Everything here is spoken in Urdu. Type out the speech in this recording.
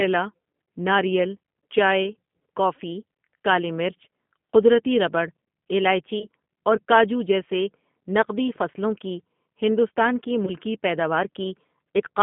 کیرالہ ناریل، چائے، کافی، کالی مرچ، قدرتی ربڑ، الائچی اور کاجو جیسے نقدی فصلوں کی ہندوستان کی ملکی پیداوار کی ایک